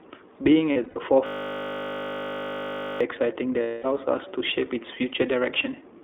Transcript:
being at the forefront exciting that allows us to shape its future direction